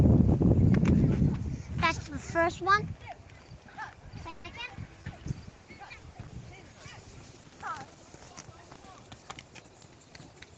That's the first one?